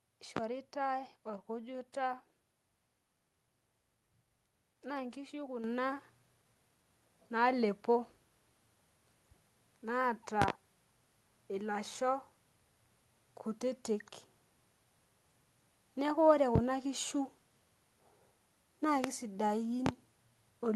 ishoritae orkujita naa inkishu kuna naalepo naata ilasho kutitik neku ore kuna kishu naa kisidain